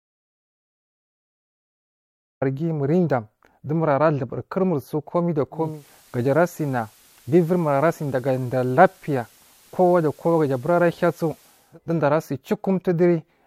magi murda dumur ara duburi kurmur so komai da komai gaja rasina rosidaga lapiya kowa da kowa gaja bura ra hiyaso duda arasi ciwo kumtuduri